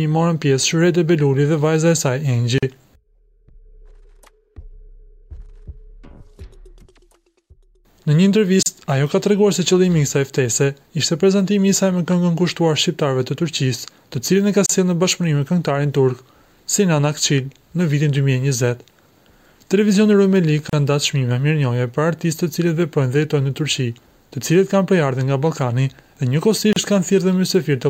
morën pjesë Shrede Beluli dhe vajza e saj Engji. Në një intervist, ajo ka të reguar se qëllimi i saj ftese ishte prezentimi i saj me këngën kushtuar shqiptarve të Turqisë, të cilën e ka sjellë në bashkëpunim me këngëtarin Turk. Sinan Akçil në vitin 2020. Televizioni Rumeli ka ndatë shmime mirënjohje për artistë të cilët veprojnë dhe jetojnë në Turqi, të cilët kanë përjardhe nga Balkani dhe një kosisht kanë thirë dhe mësefir të